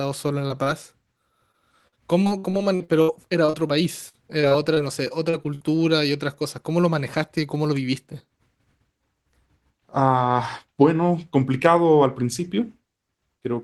solo en La Paz. ¿Cómo, cómo pero era otro país, era otra, no sé, otra cultura y otras cosas. ¿Cómo lo manejaste y cómo lo viviste? Ah, bueno, complicado al principio. Creo